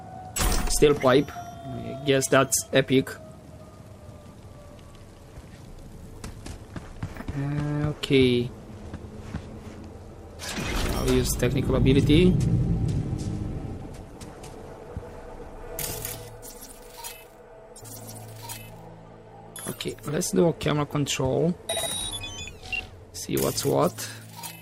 Steel pipe. I guess that's epic. okay. I'll use technical ability. Okay, let's do a camera control. See what's what.